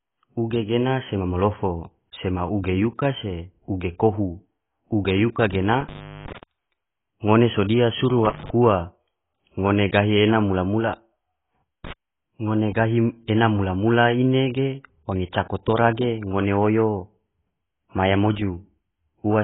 Uge gena sema malofo, sema uge yuka se uge kohu, uge yuka gena ngone sodia suru aku ua, ngone gahi ena mula-mula ine ge wange cako tora ge ngone oyo maya moju, ua